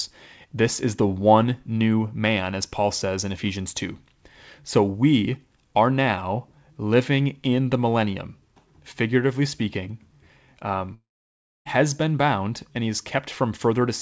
This is the one new man, as Paul says in Ephesians 2. So we are now living in the millennium, figuratively speaking. Um, has been bound and he's kept from further